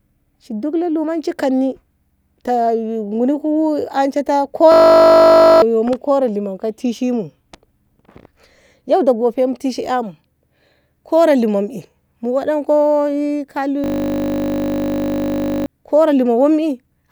mo luwanshi kadni ta goni ku ance ta kore to yumu kore lumam ko tishimu yau da gobe mu tishi aymu kore luman ey mu wadan ko kei kore luman wan'i